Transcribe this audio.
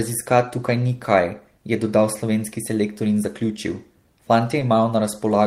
raziskat tukaj ni kaj,' je dodal slovenski selektor in zaključil: 'Fantje imajo na razpolago